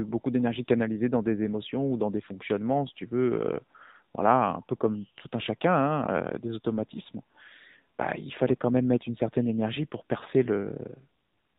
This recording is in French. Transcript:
veux beaucoup d'énergie canalisée dans des émotions ou dans des fonctionnements, si tu veux, euh, voilà, un peu comme tout un chacun, hein, euh, des automatismes. Bah, il fallait quand même mettre une certaine énergie pour percer le,